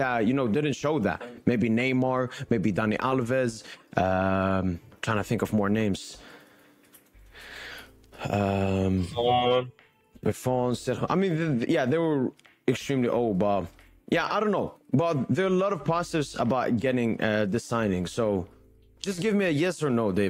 that you know didn't show that. Maybe Neymar, maybe Dani Alves. Um, trying to think of more names. Um, Buffon, I mean, yeah, they were extremely old, but yeah, I don't know. But there are a lot of positives about getting uh, the signing. So just give me a yes or no, David